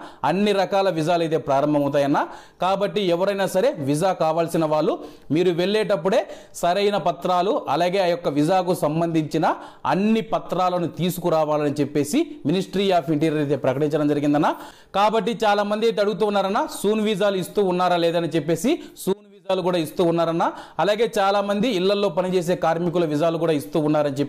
అన్ని రకాల విజాలు అయితే ప్రారంభమవుతాయన్న కాబట్టి ఎవరైనా సరే విజా కావాల్సిన వాళ్ళు మీరు వెళ్ళేటప్పుడే సరైన పత్రాలు అలాగే ఆ యొక్క విజాకు సంబంధించిన అన్ని పత్రాలను తీసుకురావాలని చెప్పేసి మినిస్ట్రీ ఆఫ్ ఇంటీరియర్ అయితే ప్రకటించడం జరిగిందన్న కాబట్టి చాలామంది అయితే అడుగుతూ ఉన్నారన్న సూన్ వీజాలు ఇస్తూ ఉన్నారా లేదని చెప్పేసి సూన్ వీజాలు కూడా కూడా ఇస్తూ ఉన్నారన్న అలాగే చాలామంది ఇళ్లలో పనిచేసే కార్మికుల విజాలు కూడా ఇస్తూ ఉన్నారని చెప్పి